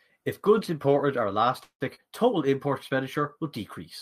if goods imported are elastic, total import expenditure will decrease.